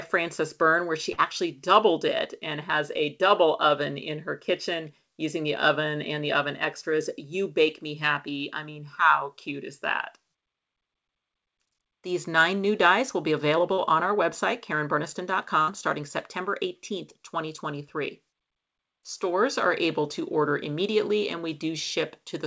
Frances Byrne, where she actually doubled it and has a double oven in her kitchen using the oven and the oven extras. You bake me happy. I mean, how cute is that? These nine new dies will be available on our website, karenburniston.com, starting September 18th, 2023. Stores are able to order immediately, and we do ship to the